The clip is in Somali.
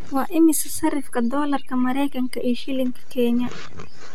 Waa imisa sarifka dollarka Maraykanka iyo shilinka Kenya?